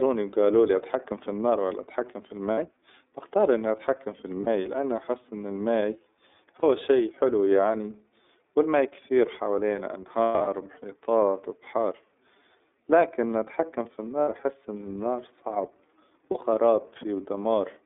وقالوني أتحكم في النار ولا أتحكم في الماي؟ باختار إني أتحكم في الماي لإن أحس إن الماي هو شي حلو يعني، والماي كثير حولنا أنهار ومحيطات وبحار، لكن أتحكم في النار أحس إن النار صعب، وخراب فيه ودمار